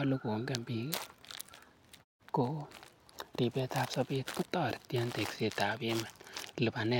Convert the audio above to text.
kongen biik ko ribetab sobet kotoreti en tekset ab emet, lipanetab